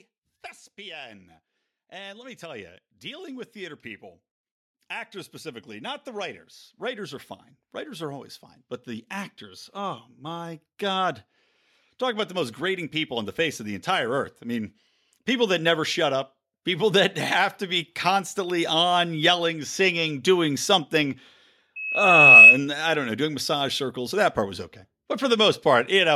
thespian. And let me tell you, dealing with theater people, actors specifically, not the writers. Writers are fine. Writers are always fine. But the actors, oh my God. Talk about the most grating people on the face of the entire earth. I mean, people that never shut up, people that have to be constantly on, yelling, singing, doing something. Uh, and I don't know, doing massage circles. So that part was okay. But for the most part, you know,